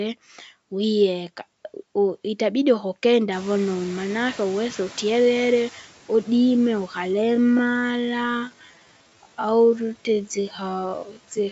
wiyeka itabidi ukukenda vunonu, manake uwesa utyevele, udime ukalemalea, au tuti sikao